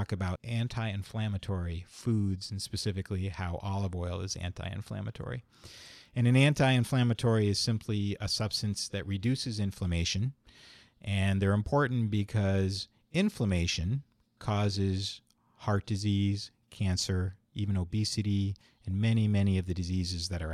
about anti inflammatory foods and specifically how olive oil is anti inflammatory. And an anti inflammatory is simply a substance that reduces inflammation. And they're important because inflammation causes heart disease, cancer, even obesity, and many, many of the diseases that are